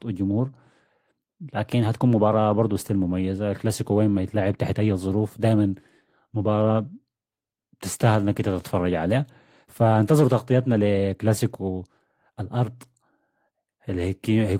والجمهور لكن هتكون مباراه برضه ستيل مميزه الكلاسيكو وين ما يتلعب تحت اي ظروف دائما مباراه تستاهل انك انت تتفرج عليها فانتظروا تغطيتنا لكلاسيكو الارض اللي هيكون